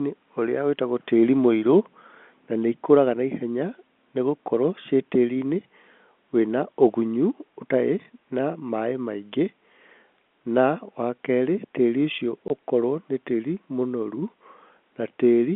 ũrĩa wĩtagwo tĩri mũirũ, na nĩ ikũraga naihenya nĩ gũkorwo ciĩ tĩri-inĩ wĩna ũgunyu ũtarĩ na maaĩ maingĩ. Na wa kerĩ tĩri ũcio ũkorwo nĩ tĩri mũnoru na tĩĩri